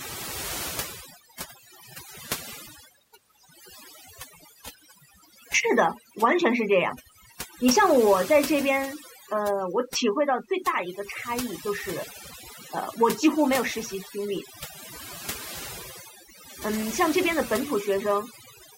是的，完全是这样。你像我在这边，呃，我体会到最大一个差异就是，呃，我几乎没有实习经历。嗯，像这边的本土学生，